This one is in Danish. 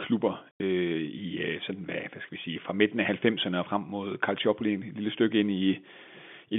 klubber øh, i øh, sådan, hvad, hvad skal vi sige, fra midten af 90'erne og frem mod Calciopoli, et lille stykke ind i i